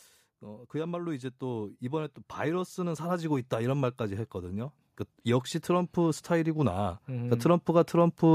어, 그야말로 이제 또 이번에 또 바이러스는 사라지고 있다 이런 말까지 했거든요. 그 역시 트럼프 스타일이구나. 그러니까 음. 트럼프가 트럼프